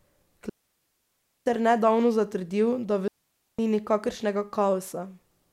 sicer nedavno zatrdil, da v ni nikakršnega kaosa.